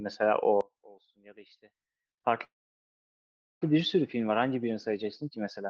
mesela o olsun ya da işte farklı bir sürü film var. Hangi birini sayacaksın ki mesela?